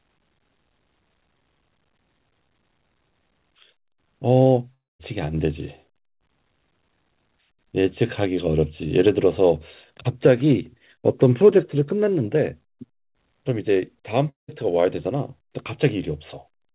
어, 예측이 안 되지. 예측하기가 어렵지. 예를 들어서 갑자기 어떤 프로젝트를 끝냈는데 그럼 이제 다음 프로젝트가 와야 되잖아. 근데 갑자기 일이 없어.